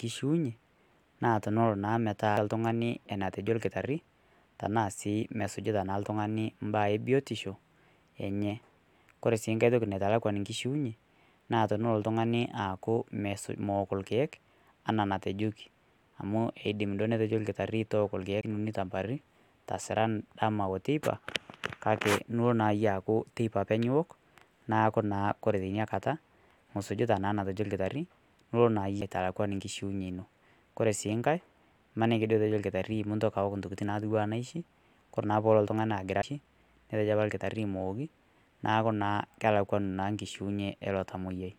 nkishiunyee naa teneloo naa metaa ltung'anii enatejoo lkitarii tanaa sii mesujutaa naa lltung'ani mbnaa ebiotisho enyee kore sii ng'hai tokii naitalakwan nkishiunye naa teneloo ltung'ani aaku mook lkeek anaa natejokii amu eidim duo netejo lkitarii tooko lkeek unii tamoarii tasiran, dama oo teipaa kakee niloo naa yie aaku teipaa apeny iwok naaku naa kore teinia kataa musujitaa naa netejoo lkitarii niloo naa yie aitalakwan nkishiunyee inoo kore sii ng'hai naa imanikii duo etejoo lkitarii muntokii awok ntokitin natuwaa naishii kore naa peelo ltung'ani agiraa naishii netejoo apaa lkitarii mewokii naaku naa kelakwanuu nkishiunyee eloo tamoyai.